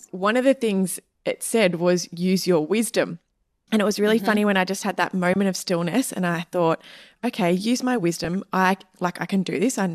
one of the things it said was use your wisdom. And it was really mm-hmm. funny when I just had that moment of stillness and I thought, okay, use my wisdom. I like I can do this. I